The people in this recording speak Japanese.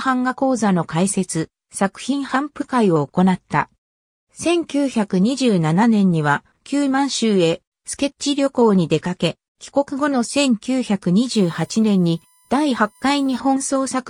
版画講座の開設、作品反布会を行った。1927年には、旧満州へスケッチ旅行に出かけ、帰国後の1928年に第8回日本創作